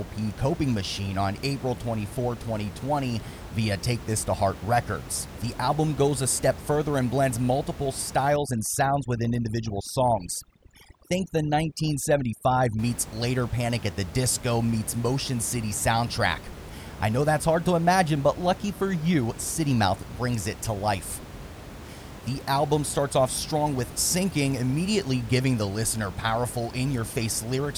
LP, Coping Machine, on April 24, 2020, via Take This to Heart Records. The album goes a step further and blends multiple styles and sounds within individual songs. Think the 1975 meets later Panic at the Disco meets Motion City soundtrack. I know that's hard to imagine, but lucky for you, City Mouth brings it to life. The album starts off strong with Sinking, immediately giving the listener powerful in your face lyrics